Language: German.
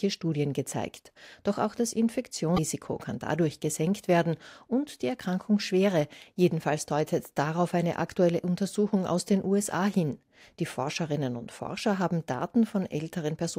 Studien gezeigt. Doch auch das Infektionsrisiko kann dadurch gesenkt werden und die Erkrankung schwere. Jedenfalls deutet darauf eine aktuelle Untersuchung aus den USA hin. Die Forscherinnen und Forscher haben Daten von älteren